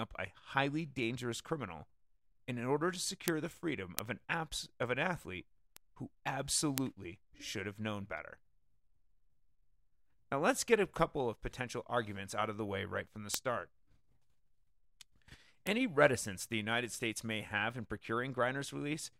up a highly dangerous criminal in order to secure the freedom of an, abs- of an athlete who absolutely should have known better. Now, let's get a couple of potential arguments out of the way right from the start. Any reticence the United States may have in procuring Griner's release